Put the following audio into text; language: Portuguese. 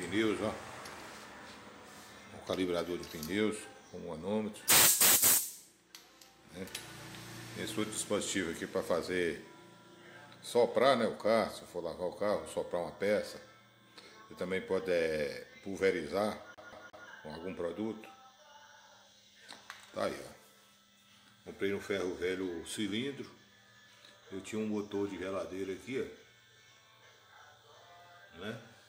pneus, ó. O calibrador de pneus com um anômetro Né? Esse outro dispositivo aqui para fazer soprar né, o carro, se for lavar o carro, soprar uma peça. Você também pode é, pulverizar com algum produto. Tá aí, ó. Comprei um ferro velho cilindro. Eu tinha um motor de geladeira aqui, ó. Né?